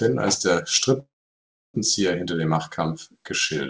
als „der Strippenzieher hinter dem Machtkampf“ geschildert.